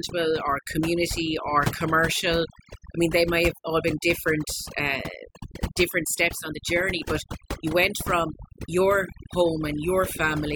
tangible or community or commercial? I mean, they may have all been different uh, different steps on the journey, but you went from your home and your family